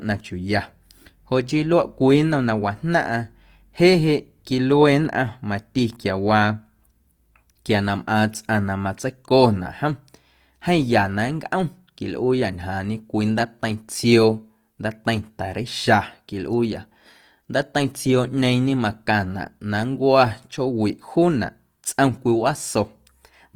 tjaꞌnaⁿ chiuuya joꞌ chii luaꞌ cwii nnom na wajnaⁿꞌa. Jeꞌ jeꞌ quilue nnꞌaⁿ mati quiawaa quia na mꞌaaⁿ tsꞌaⁿ na mastseiconaꞌ jom jeeⁿ na nncꞌom quilꞌuuyâ njaaⁿñe cwii ndaateiⁿ tsioo, ndaateiⁿ ta̱reixa quilꞌuuyâ ndaateiⁿ tsiooꞌñeeⁿñe macaⁿnaꞌ na nncwa chjoowiꞌ juunaꞌ tsꞌom cwii wꞌaaso